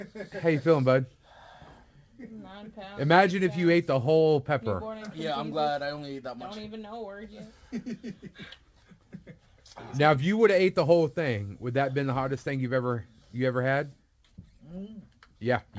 Justin. how you feeling, bud? Nine pounds. Imagine if you ate the whole pepper. Yeah, I'm glad I only ate that much. Don't even know where you. Now, if you would have ate the whole thing, would that have been the hottest thing you've ever you ever had? Mm. Yeah,